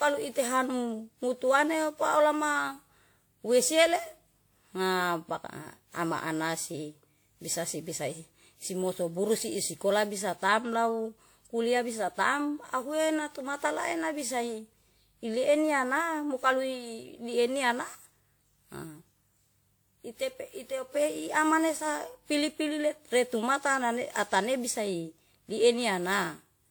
kalu ite han mutuane paolama wehsiele, ngapakaa ama anasi bisa-sibisa ih simosu burusi siisikola bisa tam lau, kuliah bisa tam ahue natumata lae nabisa i ile enianam mo kalu i dien ni ana a. Itepe itepei amanesa pilih-pilih retumata nane atane bisa i lie niana.